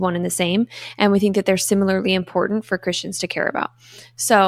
one and the same. And we think that they're similarly important for Christians to care about. So,